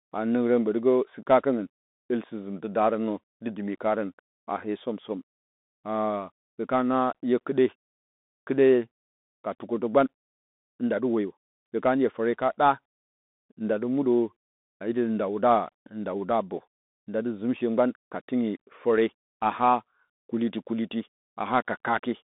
a nongrən ɓatɨgə sɨ kakəungn ul sɨ zizumtɨdarən nə dɨ dimi karən a hue som som aaa hye ka na hye kɨɗe kɨɗe ka tukətə gban ndadɨ woyə hykaniyə dore ka ɗa ndadɨ modə a iki nda wudaa ndawuda mbo ndadɨ zimshe gban ka tingui fore aha kuliti kuliti aha ka kake